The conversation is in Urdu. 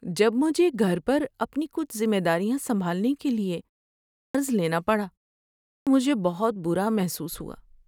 جب مجھے گھر پر اپنی کچھ ذمہ داریاں سنبھالنے کے لیے قرض لینا پڑا مجھے بہت برا محسوس ہوا۔